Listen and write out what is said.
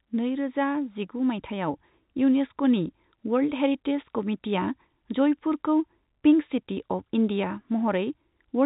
नैरोजा जिगु माइथायाव, इउनेस्क'नि वर्ल्ड हेरिटेज कमिटिआ जयपुरखौ पिंक सिटि अफ इन्डिया महरै